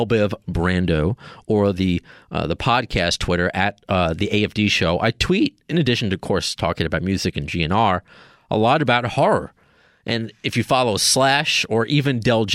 Belbiv Brando or the uh, the podcast Twitter at uh, the AFD show. I tweet in addition to, of course, talking about music and GNR a lot about horror. And if you follow Slash or even Del